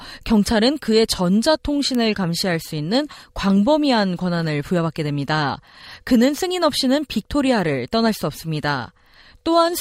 경찰은 그의 전자통신을 감시할 수 있는 광범위한 권한을 부여받게 됩니다. 그는 승인 없이는 빅토리아를 떠날 수 없습니다. 또한